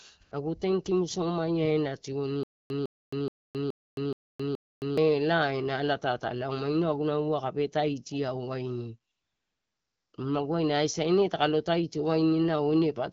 magu tenkimu somaionena tioni eh laa ena alatae ta lauma pe taitiau waini magu waina aisa ine takalo taitio ine inau pa